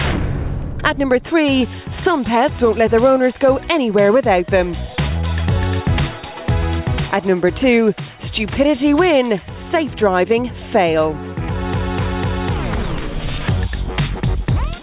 At number 3, some pets won't let their owners go anywhere without them. At number two, stupidity win, safe driving fail.